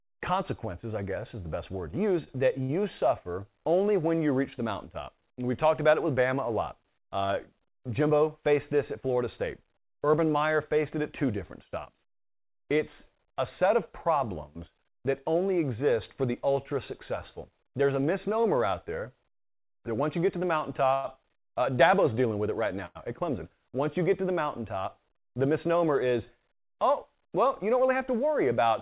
consequences, I guess is the best word to use, that you suffer only when you reach the mountaintop. And we've talked about it with Bama a lot. Uh, Jimbo faced this at Florida State. Urban Meyer faced it at two different stops. It's a set of problems that only exist for the ultra successful. There's a misnomer out there that once you get to the mountaintop, uh, Dabo's dealing with it right now at Clemson. Once you get to the mountaintop, the misnomer is, oh, well, you don't really have to worry about